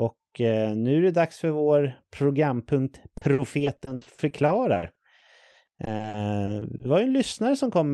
Och eh, nu är det dags för vår programpunkt Profeten förklarar. Eh, det var ju en lyssnare som kom